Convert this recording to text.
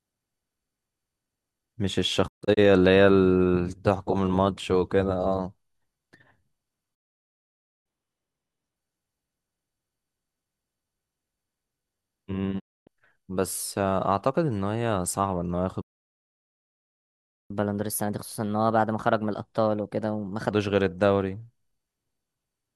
مش الشخصية اللي هي اللي تحكم الماتش وكده اه مم. بس آه، اعتقد ان هي صعبه ان هو ياخد بالون دور السنه دي خصوصا ان هو بعد ما خرج من الابطال وكده وما خدوش غير الدوري